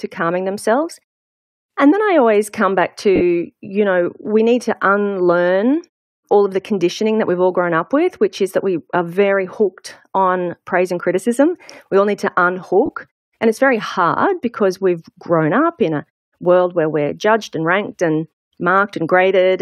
to calming themselves and then I always come back to, you know, we need to unlearn all of the conditioning that we've all grown up with, which is that we are very hooked on praise and criticism. We all need to unhook. And it's very hard because we've grown up in a world where we're judged and ranked and marked and graded